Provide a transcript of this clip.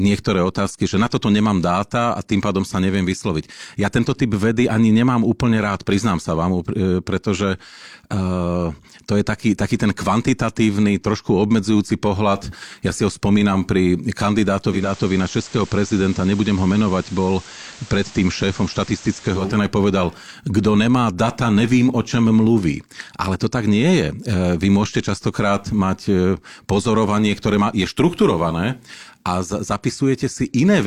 niektoré otázky, že na toto nemám dáta a tým pádom sa neviem vysloviť. Ja tento typ vedy ani nemám úplne rád, priznám sa vám, e, pretože uh, to je taký, taký ten kvantitatívny, trošku obmedzujúci pohľad. Ja si ho spomínam pri kandidátovi na českého prezidenta, nebudem ho menovať, bol predtým šéfom štátu štatistického úradu a ten aj povedal, kto nemá data, nevím, o čem mluví. Ale to tak nie je. E, vy môžete častokrát mať e, pozorovanie, ktoré je štrukturované a zapisujete si iné